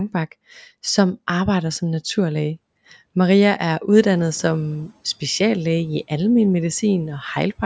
Langbak, som arbejder som naturlæge. Maria er uddannet som speciallæge i almen medicin og